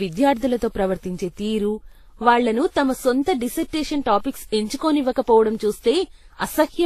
విద్యార్థులతో ప్రవర్తించే తీరు, వాళ్ళను తమ సొంత డిసెర్టేషన్ టాపిక్స్ ఎంచుకోనివ్వకపోవడం చూస్తే